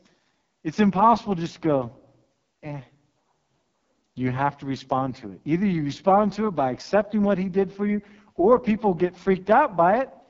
it's impossible to just go, eh. You have to respond to it. Either you respond to it by accepting what he did for you, or people get freaked out by it